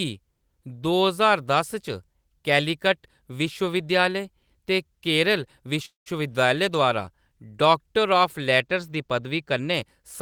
गी दो ज्हार दस च कैलीकट विश्वविद्यालय ते केरल विश्वविद्यालय द्वारा डाक्टर ऑफ़ लेटर्स दी पदवी कन्नै